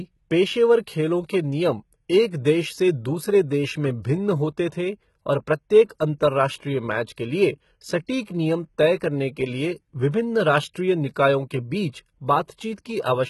पेशेवर खेलों के नियम एक देश से दूसरे देश में भिन्न होते थे और प्रत्येक अंतर्राष्ट्रीय मैच के लिए सटीक नियम तय करने के लिए विभिन्न राष्ट्रीय निकायों के बीच बातचीत की